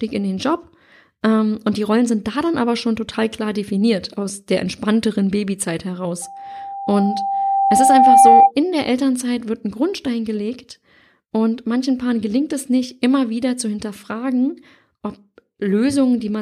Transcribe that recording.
in den Job. Ähm, und die Rollen sind da dann aber schon total klar definiert aus der entspannteren Babyzeit heraus. Und es ist einfach so, in der Elternzeit wird ein Grundstein gelegt und manchen Paaren gelingt es nicht, immer wieder zu hinterfragen, ob Lösungen, die man